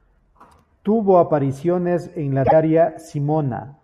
Tuvo apariciones en la diaria "Simona",